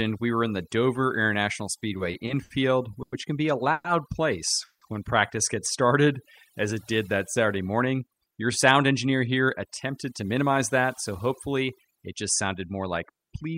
we were in the Dover International Speedway infield, which can be a loud place when practice gets started, as it did that Saturday morning. Your sound engineer here attempted to minimize that, so hopefully it just sounded more like